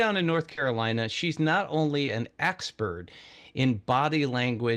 down in North Carolina. She's not only an expert in body language